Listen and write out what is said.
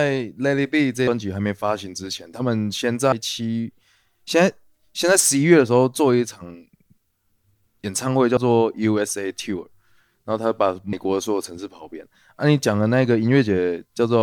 《l t i y B》e 这专辑还没发行之前，他们先在七、先、先在十一月的时候做一场演唱会，叫做 U.S.A. Tour，然后他把美国所有城市跑遍。啊，你讲的那个音乐节叫做